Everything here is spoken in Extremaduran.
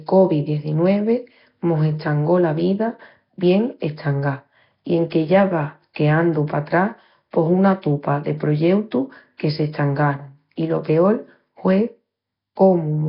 COVID-19 mos eschangó la vida bien eschangá i enque ya va queandu patrás, pos una tupa de proyeutus que s'eschangarun. I lo peol hue cómu